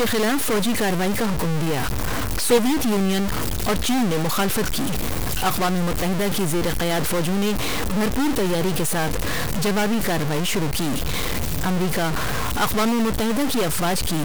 کے خلاف فوجی کاروائى کا حکم دیا سوویت یونین اور چین نے مخالفت کی اقوام متحدہ کی زیرِ قیاد فوجوں نے بھرپور تیاری کے ساتھ جوابی کاروائی شروع کی امریکا اقوام متحدہ کی افواج کی